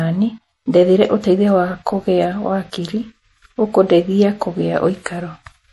ndethire uteithio wa kũgĩa wakili akũndeithia kũgĩa uikaro